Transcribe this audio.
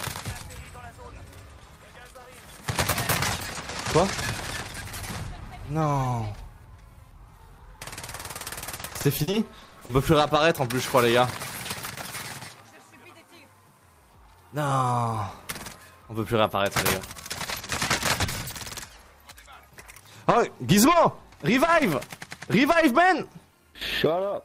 Quoi Non. C'est fini On peut plus réapparaître en plus je crois les gars. Non. On peut plus réapparaître les gars. Oh Gizmo Revive Revive man Shut up